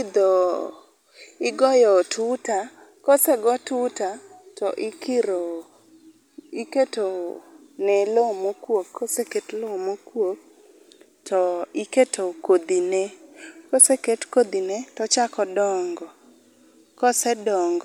igoyo tuta, kose go tuta to ikiro ,iketo ne loo mokuok koseket lne oo mokuok tiketo kodhine, koseket kodhine tochako dongo, kosedongo